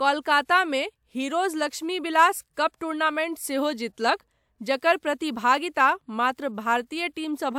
कोलकातामे, Heroes Lakshmibilas cup tournament सेहो जीतलक, जकर प्रतिभागिता मात्र भारतीय टीमसभक